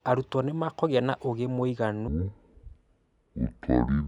Arutwo nĩ makũgia na ũũgĩ mũiganu gũtwarithia